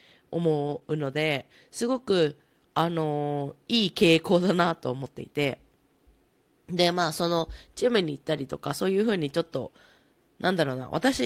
思うのですごくあのいい傾向だなと思っていてでまあそのジムに行ったりとかそういう風にちょっとなんだろうな私